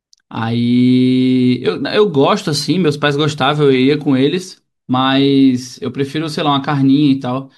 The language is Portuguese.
Aí eu, eu gosto assim, meus pais gostavam, eu ia com eles, mas eu prefiro, sei lá, uma carninha e tal.